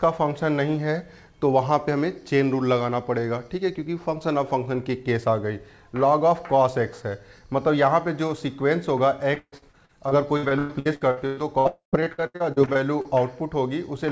का फंक्शन नहीं है तो वहाँ पे हमें चेन रूल लगाना पड़ेगा ठीक है क्योंकि फंक्शन ऑफ फंक्शन की केस आ गई लॉग ऑफ कॉस एक्स है मतलब यहाँ पे जो सीक्वेंस होगा एक्स अगर कोई वैल्यू प्लेस करते हो तो कॉस ऑपरेट करेगा जो वैल्यू आउटपुट होगी उसे